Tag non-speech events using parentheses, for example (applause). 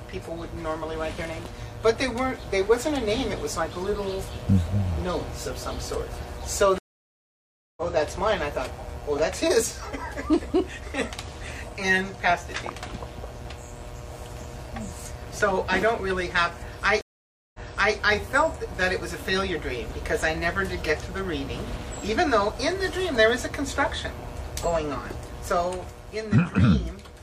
people would normally write their name. But they weren't, they wasn't a name, it was like little mm-hmm. notes of some sort. So oh, that's mine, I thought, oh, that's his. (laughs) and passed it to you. So I don't really have, I, I felt that it was a failure dream because I never did get to the reading, even though in the dream there is a construction going on. So in the (clears throat) dream,